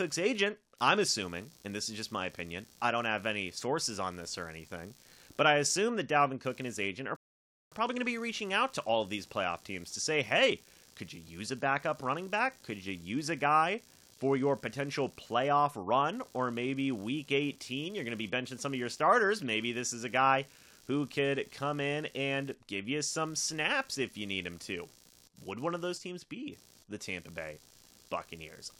Cook's agent, I'm assuming, and this is just my opinion, I don't have any sources on this or anything, but I assume that Dalvin Cook and his agent are probably going to be reaching out to all of these playoff teams to say, hey, could you use a backup running back? Could you use a guy for your potential playoff run, or maybe week 18, you're going to be benching some of your starters. Maybe this is a guy who could come in and give you some snaps if you need him to. Would one of those teams be the Tampa Bay Buccaneers.